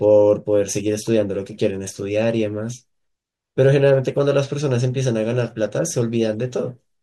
por poder seguir estudiando lo que quieren estudiar y demás. Pero generalmente cuando las personas empiezan a ganar plata, se olvidan de todo